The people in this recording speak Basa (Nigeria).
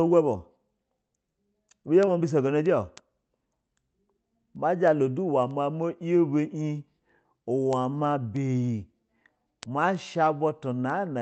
lujo bu o bizha bu ma biso ga iji o maja lama na ma yabo in uwema ma alla ma sha butu na